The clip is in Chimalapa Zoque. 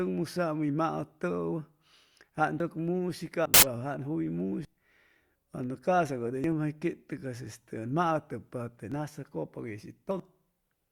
tzʉcmusaam hʉy maʉtʉwʉ jan tzʉcmushi capʉ bʉra jan tzʉcmushi cuando casaŋ mnʉmjayquetʉ cas este ʉn maʉtʉpa te nas acʉpag yeshi